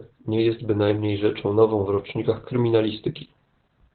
nie jest bynajmniej rzeczą nową w rocznikach kryminalistyki."